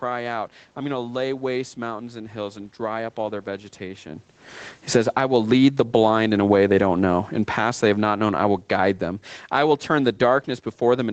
cry out. I'm going to lay waste mountains and hills and dry up all their vegetation. He says, I will lead the blind in a way they don't know. In past they have not known, I will guide them. I will turn the darkness before them into